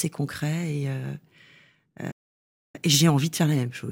c'est concret euh, euh, et, j'ai envie de faire la même chose.